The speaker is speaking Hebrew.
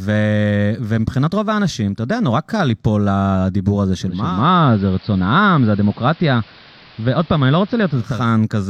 ו... ומבחינת רוב האנשים, אתה יודע, נורא קל ליפול לדיבור הזה של מה, זה רצון העם, זה הדמוקרטיה. ועוד פעם, אני לא רוצה להיות איזה טרחן כזה